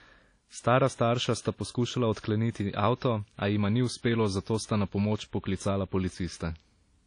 Stara starša sta poskušala odkleniti avto, a jima ni uspelo, zato sta na pomoč poklicala policiste.